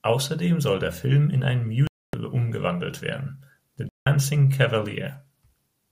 Außerdem soll der Film in ein Musical umgewandelt werden: "The Dancing Cavalier".